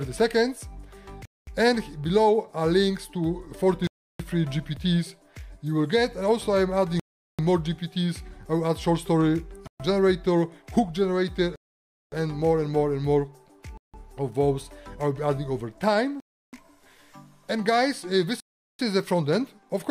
30 seconds and below are links to 43 GPTs you will get and also I'm adding more GPTs I will add short story generator hook generator and more and more and more of those I'll be adding over time and guys, uh, this is the front end. Of